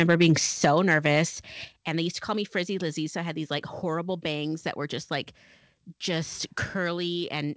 remember being so nervous. And they used to call me Frizzy Lizzie. So I had these like horrible bangs that were just like just curly and